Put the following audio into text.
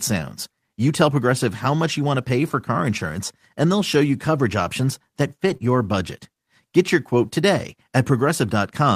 sounds. You tell Progressive how much you want to pay for car insurance, and they'll show you coverage options that fit your budget. Get your quote today at progressive.com